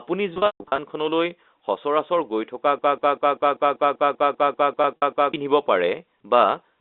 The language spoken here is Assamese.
আপুনি যোৱা দোকানখনলৈ সচৰাচৰ গৈ থকা পিন্ধিব পাৰে বা